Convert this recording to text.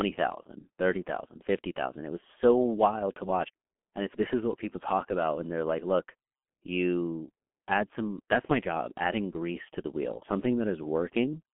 20,000, 30,000, 50,000. It was so wild to watch. And it's this is what people talk about when they're like, look, you add some that's my job, adding grease to the wheel. Something that is working